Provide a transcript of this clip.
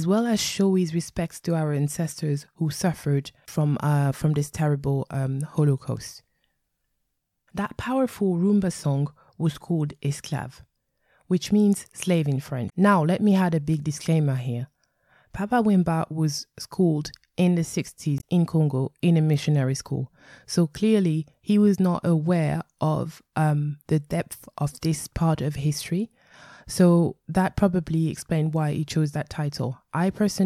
well as show his respects to our ancestors who suffered from, uh, from this terrible um, Holocaust. That powerful rumba song was called Esclave, which means slave in French. Now, let me add a big disclaimer here. Papa Wemba was schooled in the 60s in Congo in a missionary school. So clearly, he was not aware of um, the depth of this part of history. So that probably explained why he chose that title. I personally